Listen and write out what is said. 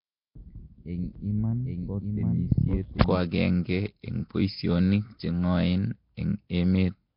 en imani ko temisiet koagengei en boisionik cheng'oen en emet